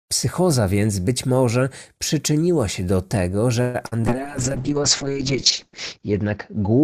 Psychoza więc być może przyczyniła się do tego, że Andrea zabiła swoje dzieci, jednak